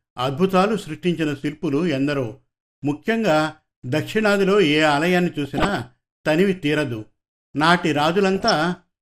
అద్భుతాలు సృష్టించిన శిల్పులు ఎందరో ముఖ్యంగా దక్షిణాదిలో ఏ ఆలయాన్ని చూసినా తనివి తీరదు నాటి రాజులంతా